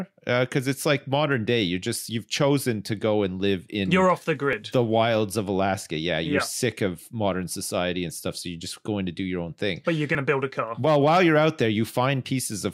because uh, it's like modern day you just you've chosen to go and live in you're off the grid the wilds of alaska yeah you're yeah. sick of modern society and stuff so you're just going to do your own thing but you're going to build a car well while you're out there you find pieces of